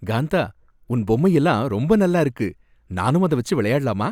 காந்தா, உன் பொம்மை எல்லாம் ரொம்ப நல்லா இருக்கு. நானும் அத வச்சு விளையாடலாமா?